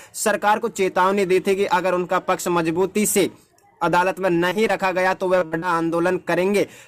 सरकार को चेतावनी दी थी कि अगर उनका पक्ष मजबूती से अदालत में नहीं रखा गया तो वह बड़ा आंदोलन करेंगे